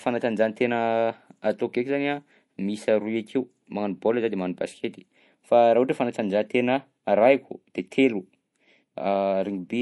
fanatanjahantena ataoko eky zany a miisa roy akeo, magnano baolina zaho de magnano baskety. Fa raha ohatra hoe fanatanjahantena arahiko de telo: rugby